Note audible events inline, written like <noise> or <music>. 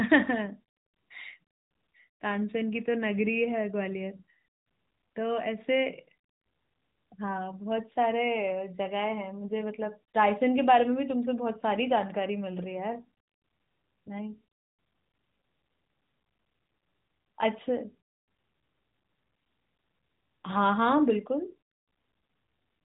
<laughs> तानसेन की तो नगरी है ग्वालियर तो ऐसे हाँ बहुत सारे जगह हैं मुझे मतलब रायसेन के बारे में भी तुमसे बहुत सारी जानकारी मिल रही है यार नाइस अच्छा हाँ हाँ बिल्कुल